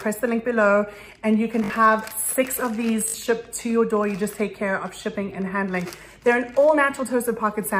Press the link below and you can have six of these shipped to your door. You just take care of shipping and handling. They're an all natural toasted pocket